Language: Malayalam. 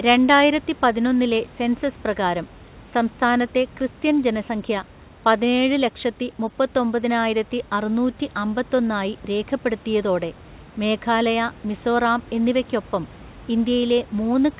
രണ്ടായിരത്തിപതിനൊന്നിലെ സെൻസസ് പ്രകാരം സംസ്ഥാനത്തെ ക്രിസ്ത്യൻ ജനസംഖ്യ പതിനേഴുലക്ഷത്തിമുപ്പത്തൊമ്പതിനായിരത്തിഅറുനൂറ്റിഅമ്പത്തൊന്ന് ആയി രേഖപ്പെടുത്തിയതോടെ മേഘാലയ, മിസോറാം എന്നിവയ്‌ക്കൊപ്പം ഇന്ത്യയിലെ മൂന്ന്